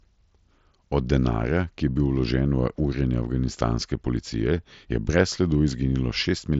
Od denarja, ki je bil vložen v urjenje afganistanske policije, je brez sledu izginilo šest